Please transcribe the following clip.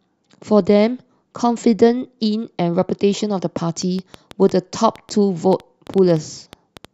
for them confidence in and reputation of the party were the top two vote pullers